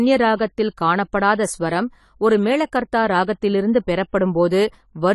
ஜான்யா ராகத்தில் காணப்படாத சுவரம், ஒரு மெலாகர்த்தா ராகத்திலிருந்து பெறப்படும்போது,